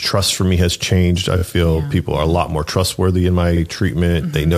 trust for me has changed. I feel yeah. people are a lot more trustworthy in my treatment. Mm-hmm. They